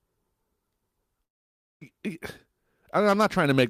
Like, I'm not trying to make